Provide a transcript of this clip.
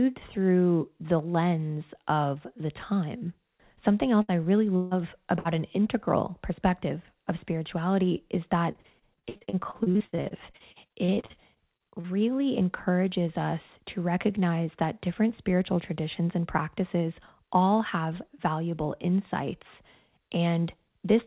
through the lens of the time. Something else I really love about an integral perspective of spirituality is that it's inclusive. It really encourages us to recognize that different spiritual traditions and practices all have valuable insights. And this